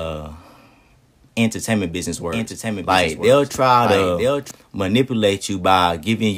entertainment business works like they'll try to manipulate you by giving